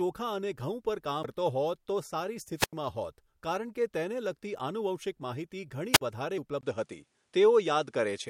ચોખા અને ઘઉં પર કામ કરતો હોત તો સારી સ્થિતિમાં હોત કારણ કે તેને લગતી આનુવંશિક માહિતી ઘણી વધારે ઉપલબ્ધ હતી, તેઓ યાદ કરે છે.